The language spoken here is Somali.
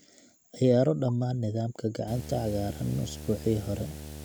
ciyaaro dhammaan nidaamka gacanta cagaaran usbuucii hore